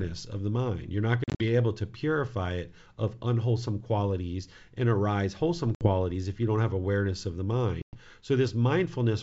of the mind. You're not going to be able to purify it of unwholesome qualities and arise wholesome qualities if you don't have awareness of the mind. So, this mindfulness